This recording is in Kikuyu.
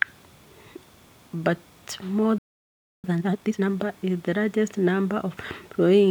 But more than that, this number, is the largest number of employees